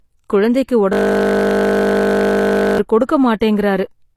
குழந்தைக்கு உடம்பு இவர் கொடுக்க மாட்டேங்குறாரு